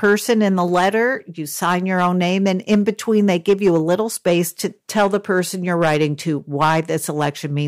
person in the letter, you sign your own name, and in between, they give you a little space to tell the person you're writing to why this election means